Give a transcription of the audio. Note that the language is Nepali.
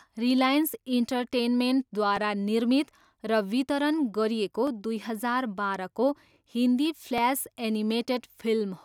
रिलायन्स इन्टरटेनमेन्टद्वारा निर्मित र वितरण गरिएको दुई हजार बाह्रको हिन्दी फ्ल्यास एनिमेटेड फिल्म